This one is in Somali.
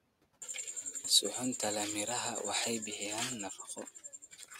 Suxuunta leh miraha waxay bixiyaan nafaqo.